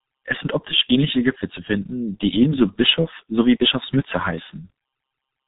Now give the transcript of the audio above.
Es sind optisch ähnliche Gipfel zu finden, die ebenso „Bischof“ sowie „Bischofsmütze“ heißen.